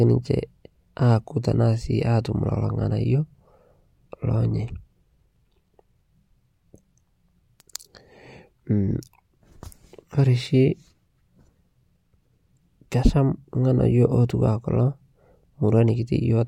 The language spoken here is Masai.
ninshee aku tanaa sii atum leloo nghanayo lonyei Kore shi kesham lghanayo lotuwaa kuloo murua nikitii yooh